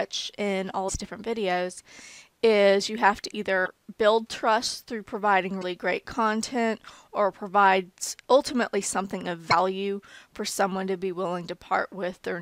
touch in all these different videos, is you have to either build trust through providing really great content or provide ultimately something of value for someone to be willing to part with their